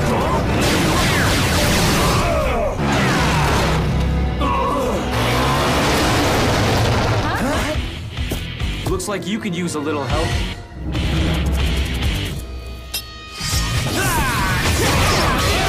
Looks like you could use a little help.